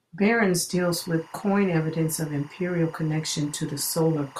Berrens deals with coin-evidence of Imperial connection to the Solar